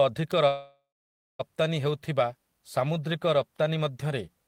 ଅଧିକ ରପ୍ତାନି ହେଉଥିବା ସାମୁଦ୍ରିକ ରପ୍ତାନିମଧ୍ୟରେ